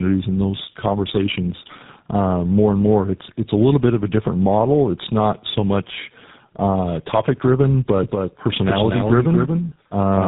communities and those conversations uh, more and more. It's it's a little bit of a different model. It's not so much uh, topic driven, but personality driven. Uh,